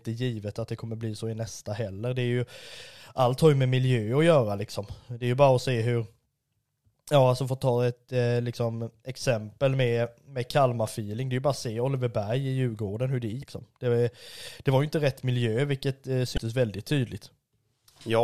inte givet att det kommer bli så i nästa heller. Det är ju, allt har ju med miljö att göra liksom. Det är ju bara att se hur, ja alltså för att ta ett eh, liksom, exempel med, med Kalmar-feeling, det är ju bara att se Oliver Berg i Djurgården hur det gick liksom. Det, det var ju inte rätt miljö vilket eh, syntes väldigt tydligt. Ja,